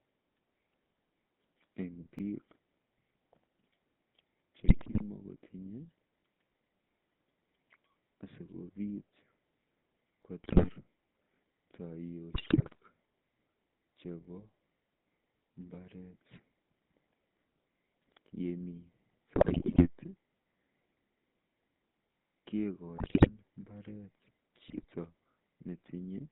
eng biik chekimakotinye asikobiit kotar taiyosiek chebo mbaret. Yemi toiyet kekochin mbaret chito netinye